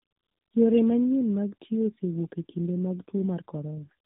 Yore manyien mag tiyo osewuok e kinde mag tuo mar corona.